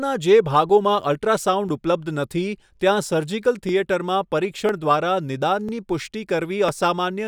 જે ભાગોમાં અલ્ટ્રાસાઉન્ડ ઉપલબ્ધ નથી, ત્યાં સર્જિકલ થિયેટરમાં પરીક્ષણ દ્વારા નિદાનની પુષ્ટિ કરવી અસામાન્ય